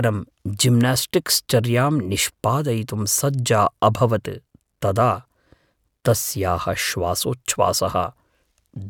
gymnastics चर्याम् निष्पादयितुं सज्जा अभवत् तदा तस्याः श्वासोच्छ्वासः